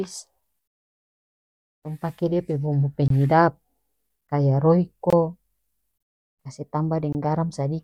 tong pake dia pe bumbu penyedap kaya royko kase tambah deng garam